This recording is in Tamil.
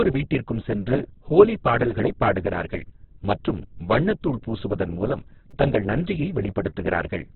வீட்டிற்கும் சென்று ஹோலி பாடல்களைப் பாடுகிறார்கள் மற்றும் வண்ணத் தூள் பூசுவதன் மூலம் தங்கள் நன்றியை வெளிப்படுத்துகிறார்கள்.